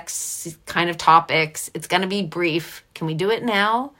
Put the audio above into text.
sex kind of topics. It's going to be brief. Can we do it now?